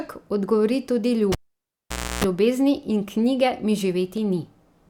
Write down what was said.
odgovori tudi Ljuba: ljubezni in knjige mi živeti ni.